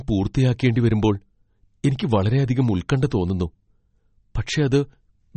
പൂർത്തിയാക്കേണ്ടിവരുമ്പോൾ എനിക്ക് വളരെയധികം ഉൽകണ്ഠ തോന്നുന്നു , പക്ഷേ അത്